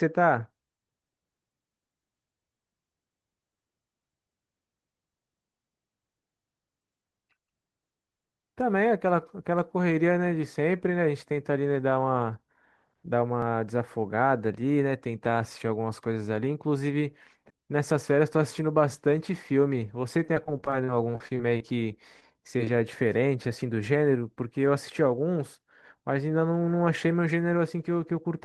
você tá? Também aquela, aquela correria, né, de sempre, né? A gente tenta ali, né, dar uma, dar uma desafogada ali, né? Tentar assistir algumas coisas ali. Inclusive, nessas férias, tô assistindo bastante filme. Você tem acompanhado algum filme aí que, que seja diferente, assim, do gênero? Porque eu assisti alguns, mas ainda não, não achei meu gênero, assim, que eu, que eu curta